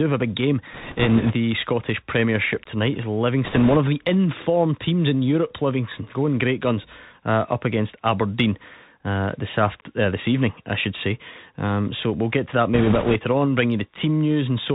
have a big game in the Scottish Premiership tonight. It's Livingston, one of the informed teams in Europe, Livingston, going great guns uh, up against Aberdeen. Uh, this after, uh, this evening, I should say. Um, so we'll get to that maybe a bit later on, bring you the team news and so